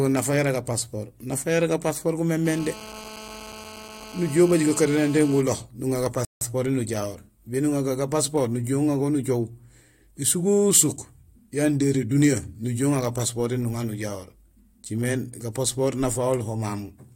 nafa yara ga passeport; nafa yara ga passeport émémééŋ dé, nujuhé ubaaj ga carte d'identité guló, nuŋa ga passeport ri nujahoor. Ga passeport nujuhé uŋa go nujoow ésugo suk yan déré duniyee; nujuhé uŋa ga passeport ri nujahoor; écimé ga passeport nafahol ho mamu.